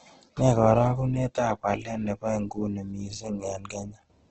Ne karogunetap walet ne po inguni miising' eng' kenya